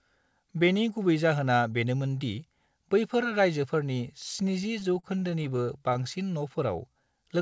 बेनि गुबै जाहोना बेनोमोन दि बैफोर रायजोफोरनि 70 जौखोन्दोनिबो बांसिन न'फोराव